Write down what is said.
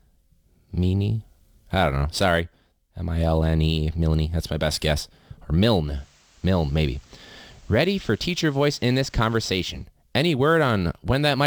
Meany? I don't know. Sorry. M I L N E. Milne. That's my best guess. Or Milne. Milne, maybe. Ready for teacher voice in this conversation. Any word on when that might